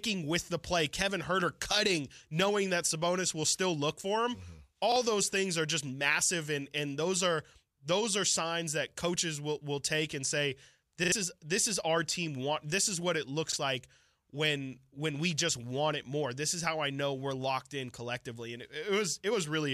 with the play, Kevin Huerter cutting, knowing that Sabonis will still look for him. Mm-hmm. All those things are just massive and and those are those are signs that coaches will will take and say, this is this is our team want this is what it looks like when when we just want it more. This is how I know we're locked in collectively and it, it was it was really